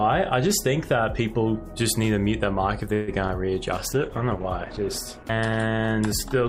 why. I just think that people just need to mute their mic if they're gonna readjust it. I don't know why. Just and still,